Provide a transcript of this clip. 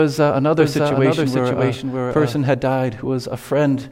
was uh, another situation where a person had died who was a friend